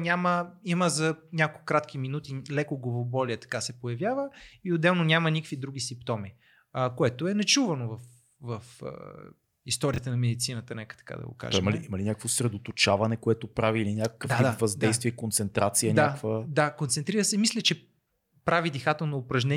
няма, има за няколко кратки минути леко главоболие, така се появява и отделно няма никакви други симптоми, а, което е нечувано в, в а, историята на медицината, нека така да го кажем. Има ли, има ли някакво средоточаване, което прави или някакъв да, да, въздействие, да. концентрация? Да, някаква... да, концентрира се. Мисля, че прави дихателно упражнение,